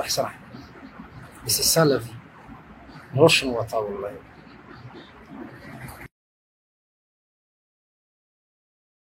faraxsanahay mise salavi noloshana waa taa